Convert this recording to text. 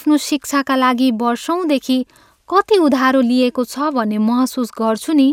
आफ्नो शिक्षाका लागि वर्षौँदेखि कति उधारो लिएको छ भन्ने महसुस गर्छु नि